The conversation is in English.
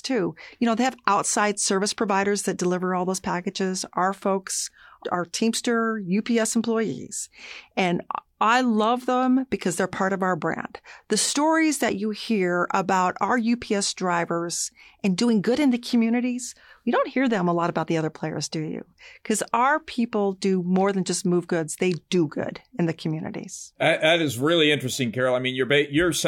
too. You know, they have outside service providers that deliver all those packages. Our folks our Teamster UPS employees. And I love them because they're part of our brand. The stories that you hear about our UPS drivers and doing good in the communities, you don't hear them a lot about the other players, do you? Because our people do more than just move goods; they do good in the communities. that, that is really interesting, Carol. I mean, you're ba- you're